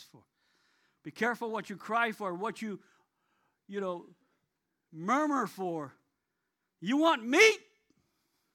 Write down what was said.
for. Be careful what you cry for, what you, you know, murmur for. You want meat?